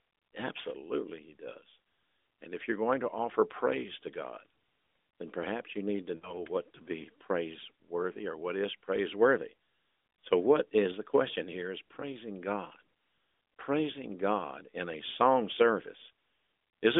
absolutely, He does. And if you're going to offer praise to God, then perhaps you need to know what to be praiseworthy or what is praiseworthy. So, what is the question here is praising God. Praising God in a song service is a